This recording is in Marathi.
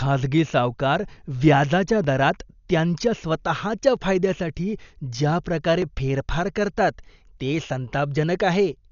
खाजगी सावकार व्याजाच्या दरात त्यांच्या स्वतःच्या फायद्यासाठी ज्या प्रकारे फेरफार करतात ते संतापजनक आहे.